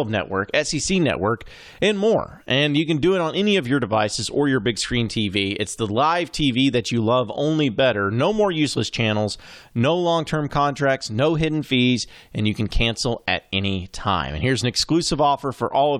network, SEC network, and more. And you can do it on any of your devices or your big screen TV. It's the live TV that you love, only better. No more useless channels, no long term contracts, no hidden fees, and you can cancel at any time. And here's an exclusive offer for all of